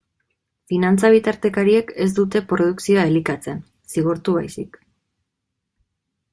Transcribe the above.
Finantza-bitartekariek ez dute produkzioa elikatzen, zigortu baizik.